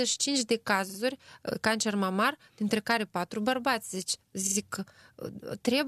de cazuri uh, cancer mamar, dintre care patru bărbați. Zic, zic uh, trebuie